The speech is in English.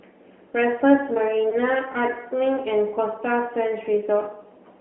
Raffles Marina Arts Link and Costa Sands Resort